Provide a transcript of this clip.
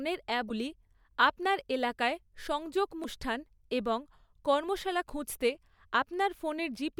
ফোনের অ্যাপগুলি আপনার এলাকায় সংযোগমূলক অনুষ্ঠান এবং কর্মশালা খুঁজতে আপনার ফোনের